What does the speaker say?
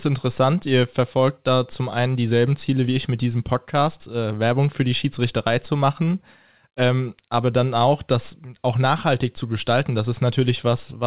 interessant. Ihr verfolgt da zum einen dieselben Ziele wie ich mit diesem Podcast, äh, Werbung für die Schiedsrichterei zu machen, ähm, aber dann auch das auch nachhaltig zu gestalten. Das ist natürlich was,